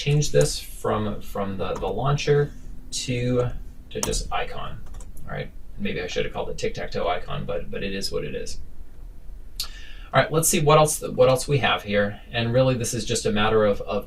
change this from, from the, the launcher to, to just icon, all right? Maybe I should have called it tic-tac-toe icon, but, but it is what it is. All right, let's see what else what else we have here. And really, this is just a matter of, of